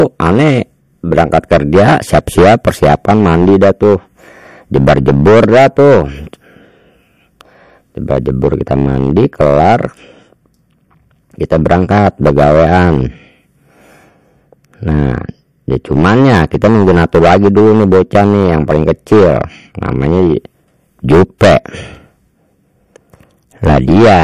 ane berangkat kerja siap siap persiapan mandi dah tuh jebar jebur dah tuh jebar jebur kita mandi kelar kita berangkat begawean, nah ya cumanya kita nungguin atu lagi dulu nih bocah nih yang paling kecil namanya jupe, lha dia